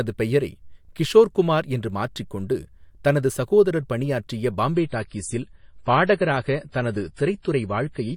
தனது பெயரை 'கிஷோர் குமார்' என்று மாற்றிக் கொண்டு, தனது சகோதரர் பணியாற்றிய பாம்பே டாக்கீஸில் பாடகராக தனது திரைத்துறை வாழ்க்கையைத்